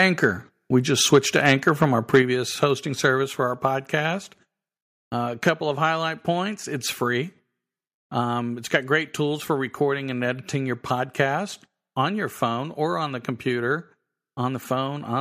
Anchor. We just switched to Anchor from our previous hosting service for our podcast. Uh, a couple of highlight points it's free, um, it's got great tools for recording and editing your podcast on your phone or on the computer, on the phone, on